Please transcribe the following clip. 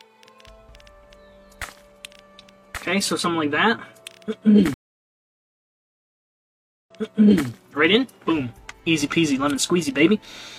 Okay, so something like that. right in, boom, easy peasy, lemon squeezy, baby.